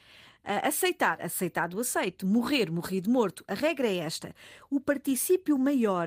aceitar, aceitado, aceito. Morrer, morrido, morto. A regra é esta. O particípio maior,